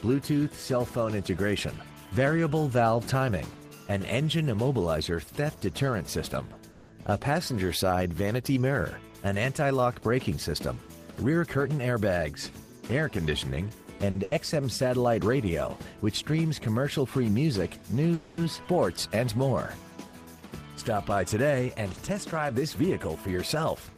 Bluetooth cell phone integration, variable valve timing, an engine immobilizer theft deterrent system, a passenger side vanity mirror, an anti-lock braking system, rear curtain airbags, air conditioning, and XM satellite radio, which streams commercial-free music, news, sports, and more. Stop by today and test drive this vehicle for yourself.